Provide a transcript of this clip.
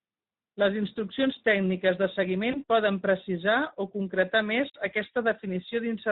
Les instruccions tècniques de seguiment poden precisar o concretar més aquesta definició